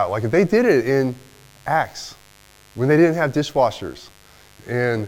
Like if they did it in Acts, when they didn't have dishwashers and